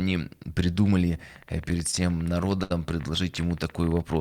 они придумали э, перед всем народом предложить ему такой вопрос, на